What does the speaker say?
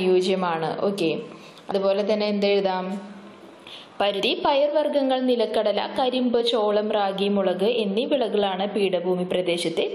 അനുയോജ്യമാണ് ഓക്കെ അതുപോലെ തന്നെ എന്തെഴുതാം പരുത്തി പയർവർഗ്ഗങ്ങൾ നിലക്കടല കരിമ്പ് ചോളം റാഗി മുളക് എന്നീ വിളകളാണ് പീഠഭൂമി പ്രദേശത്തെ